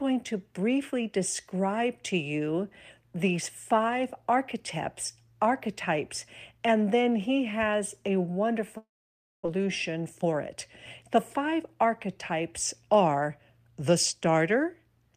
going to briefly describe to you these five archetypes archetypes and then he has a wonderful solution for it the five archetypes are the starter